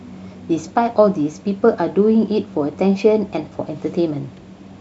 despite all these people are doing it for attention and for entertainment